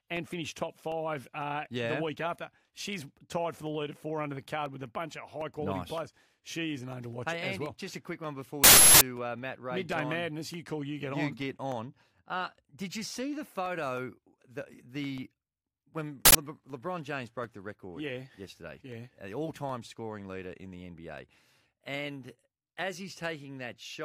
and finished top five uh, yeah. the week after, she's tied for the lead at four under the card with a bunch of high quality nice. players. She is an name to watch hey, as Andy, well. Just a quick one before we get to uh, Matt Ray. Midday Don, Madness, you call, you get you on. You get on. Uh, did you see the photo? The, the when Le- LeBron James broke the record yeah. yesterday, yeah. Uh, all time scoring leader in the NBA. And as he's taking that shot,